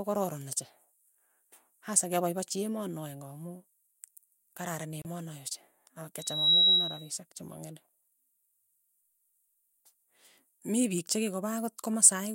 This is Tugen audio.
kararan ochei, asa kyapaipachi emo noe ng'amu kararan emoo no ochei, ako kyacham amu kona rapishek chemang'ering. Mi piik chekikopa akot komasae